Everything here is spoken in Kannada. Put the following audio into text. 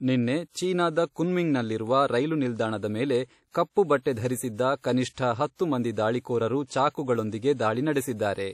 ನಿನ್ನೆ ಚೀನಾದ ಕುನ್ಮಿಂಗ್ನಲ್ಲಿರುವ ರೈಲು ನಿಲ್ದಾಣದ ಮೇಲೆ ಕಪ್ಪು ಬಟ್ಟೆ ಧರಿಸಿದ್ದ ಕನಿಷ್ಠ ಹತ್ತು ಮಂದಿ ದಾಳಿಕೋರರು ಚಾಕುಗಳೊಂದಿಗೆ ದಾಳಿ ನಡೆಸಿದ್ದಾರೆ.